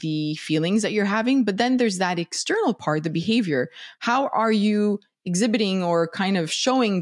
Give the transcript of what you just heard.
the feelings that you're having but then there's that external part the behavior how are you exhibiting or kind of showing